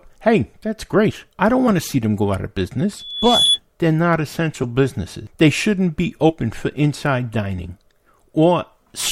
Hey, that's great. I don't want to see them go out of business, but they're not essential businesses. They shouldn't be open for inside dining or